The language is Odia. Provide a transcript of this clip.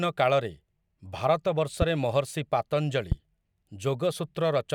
କାଳରେ, ଭାରତବର୍ଷରେ ମହର୍ଷି ପାତଞ୍ଜଳି, ଯୋଗସୂତ୍ର ରଚନା